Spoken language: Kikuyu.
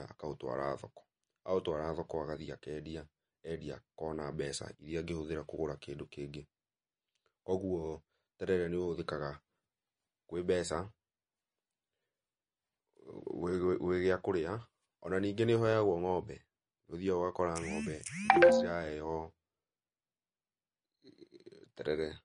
akaũtwara thoko, aũtwara thoko agathiĩ akendia, endia akona mbeca iria angĩhũthĩra kũgũra kĩndũ kĩngĩ, ũguo terere nĩ ũhũthĩkaga kwĩ mbeca gwĩ gĩakũrĩa, ona ningĩ nĩ ũheagwo ng'ombe, nĩ ũthiaga ũgakora ng'ombe nĩ ciraheo terere.